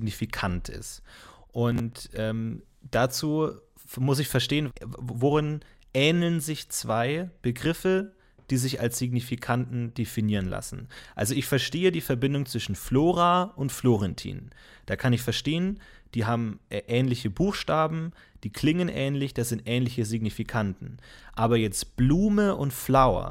Signifikant ist. Und ähm, dazu muss ich verstehen, worin ähneln sich zwei Begriffe, die sich als Signifikanten definieren lassen. Also ich verstehe die Verbindung zwischen Flora und Florentin. Da kann ich verstehen, die haben äh, ähnliche Buchstaben, die klingen ähnlich, das sind ähnliche Signifikanten. Aber jetzt Blume und Flower,